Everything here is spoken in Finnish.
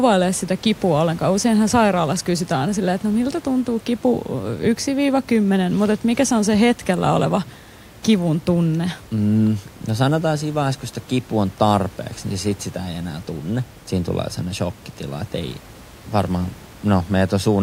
kuvailemaan sitä kipua ollenkaan? Useinhan sairaalassa kysytään aina silleen, että no miltä tuntuu kipu 1-10, mutta et mikä se on se hetkellä oleva kivun tunne? Mm, no sanotaan siinä vaiheessa, kun sitä kipu on tarpeeksi, niin sit sitä ei enää tunne. Siinä tulee sellainen shokkitila, että ei varmaan, no meitä on